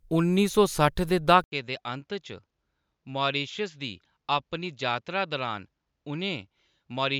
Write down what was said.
उन्नी सौ सट्ठ दे दहाके दे अंत च मॉरीशस दी अपनी जातरा दरान उʼनें